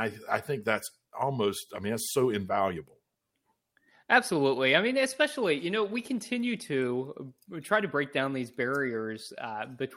I, I think that's almost, I mean, that's so invaluable. Absolutely. I mean, especially, you know, we continue to uh, try to break down these barriers uh, between